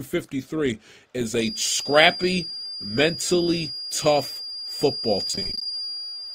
53, is a scrappy, mentally tough football team.